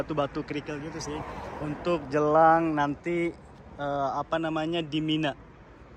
batu-batu kerikil gitu sih untuk jelang nanti uh, apa namanya di Mina